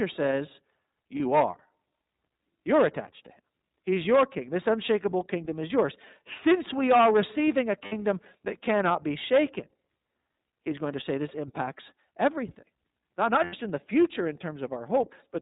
says, You are. You're attached to him. He's your king. This unshakable kingdom is yours. Since we are receiving a kingdom that cannot be shaken, he's going to say this impacts everything. Now, not just in the future in terms of our hope, but